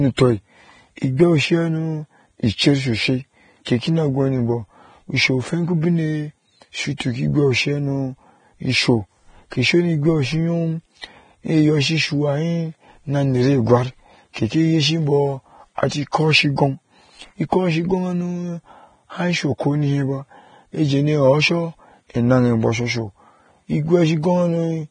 no tue, igweshi hano icer sosai kekina goin ninbɔ hano iso ke soni gweoshiyom eyoshi shiwayin shigon, ikɔɔshi gon hano haso ko iniheba ajene yhoshe enanheybɔ saso igweshigon hano